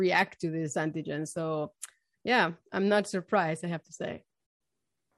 react to this antigen. So, yeah, I'm not surprised. I have to say.